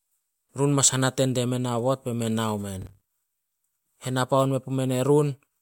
run mas hanate die men aobot be men nao men. Henapoan me pumen erun,